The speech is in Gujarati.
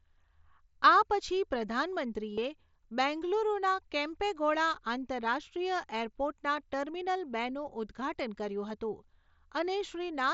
આ પછી પ્રધાનમંત્રીએ બેંગલુરુના કેમ્પેગૌડા આંતરરાષ્ટ્રીય એરપોર્ટના ટર્મિનલ બેનું ઉદ્ઘાટન કર્યું હતું અને શ્રી